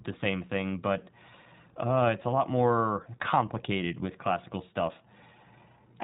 the same thing, but uh, it's a lot more complicated with classical stuff.